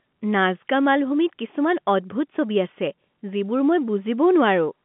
Nazca মালভূমিত কিছুমান অদ্ভুত ছবি আছে যিবোৰ মই বুজিবও নোৱাৰোঁ!